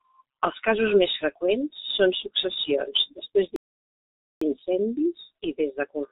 Els casos més freqüents són successions després d'incendis i des de